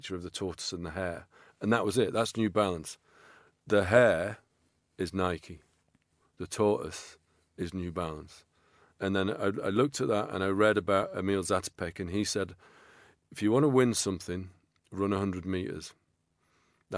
of the tortoise and the hare. And that was it. That's New Balance. The hare is Nike, the tortoise is New Balance. And then I, I looked at that and I read about Emil Zatopek, and he said, if you want to win something, run 100 meters.